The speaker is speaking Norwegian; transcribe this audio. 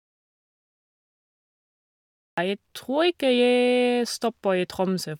skal jeg tror ikke jeg stopper i Tromsø